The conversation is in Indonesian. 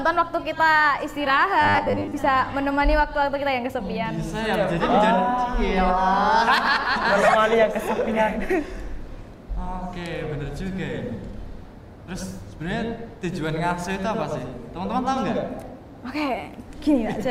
waktu kita istirahat dan ini bisa menemani waktu-waktu kita yang kesepian. Oh, bisa ya, jadi oh, janji ya. menemani yang kesepian. Oke, bener juga ya. Terus sebenarnya tujuan ngaso itu apa sih? Teman-teman tahu nggak? Oke, gini lah